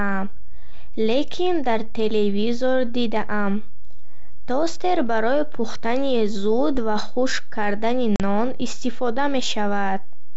лекин дар телевизор дидам. Тостер барои пухтани зуд ва хушк кардани нон истифода мешавад.